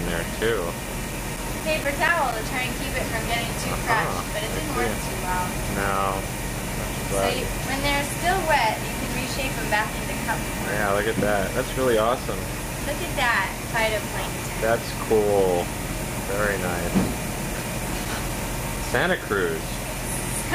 there too. Paper towel to try and keep it from getting too uh -huh. crushed, but it didn't work too well. No. So you, when they're still wet, you can reshape them back into cup form. Yeah, look at that. That's really awesome. Look at that phytoplankton. That's cool. Very nice. Santa Cruz.